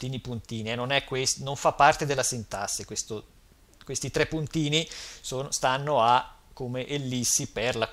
puntini, eh, non, non, fa parte della sintassi, questo, questi tre puntini sono, stanno a come ellissi per la